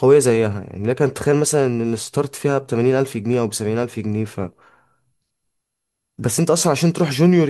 قوية زيها يعني لكن تخيل مثلا ان الستارت فيها بتمانين الف جنيه او بسبعين الف جنيه ف بس انت اصلا عشان تروح جونيور